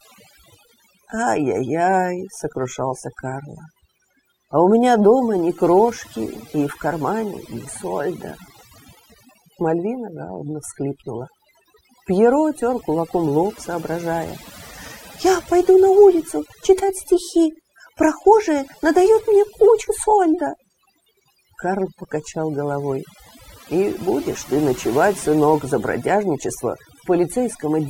«Ай-яй-яй!» – сокрушался Карло а у меня дома ни крошки и в кармане ни сольда. Мальвина жалобно всхлипнула. Пьеро тер кулаком лоб, соображая. «Я пойду на улицу читать стихи. Прохожие надают мне кучу сольда». Карл покачал головой. «И будешь ты ночевать, сынок, за бродяжничество в полицейском